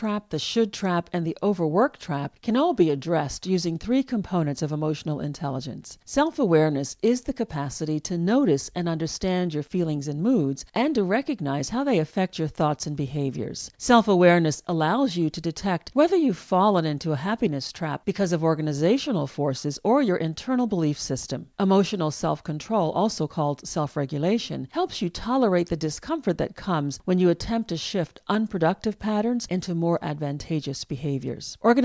trap, the should trap, and the overwork trap can all be addressed using three components of emotional intelligence. Self awareness is the capacity to notice and understand your feelings and moods and to recognize how they affect your thoughts and behaviors. Self awareness allows you to detect whether you've fallen into a happiness trap because of organizational forces or your internal internal belief system. Emotional self control, also called self regulation, helps you tolerate the discomfort that comes when you attempt to shift unproductive patterns into more advantageous behaviors.